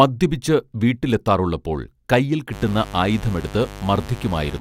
മദ്യപിച്ച് വീട്ടിലെത്താറുള്ളപ്പോൾ കൈയിൽ കിട്ടുന്ന ആയുധമെടുത്ത് മർദ്ദിക്കുമായിരുന്നു